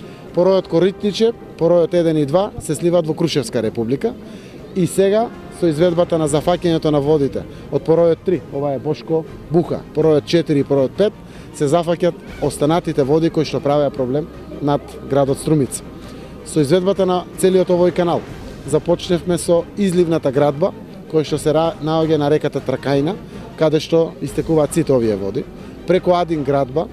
Поројот Коритниче, поројот 1 и 2 се сливаат во Крушевска република и сега со изведбата на зафаќањето на водите од поројот 3, ова е Бошко Буха, поројот 4 и поројот 5 се зафаќат останатите води кои што правеа проблем над градот Струмица. Со изведбата на целиот овој канал започневме со изливната градба кој што се наоѓа на реката Тракајна, каде што истекуваат сите овие води, преку Адин градба,